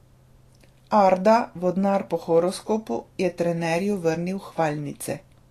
Arda, vodnar po horoskopu, je trenerju vrnil hvalnice.